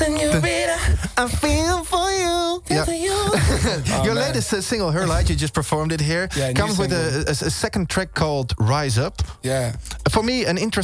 Senorita, I feel for you. Yep. you. oh, Your man. latest uh, single, "Her Light," you just performed it here. Yeah, comes with a, a, a, second track called "Rise Up." Yeah, for me, an interesting